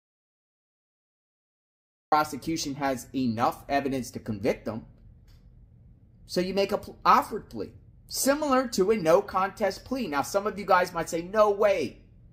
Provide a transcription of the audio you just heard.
prosecution has enough evidence to convict him. So you make a offered plea, similar to a no contest plea. Now, some of you guys might say, no way.